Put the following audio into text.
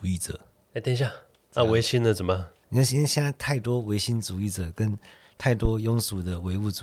义者。哎，等一下，那唯心的怎么？你看现现在太多唯心主义者，跟太多庸俗的唯物主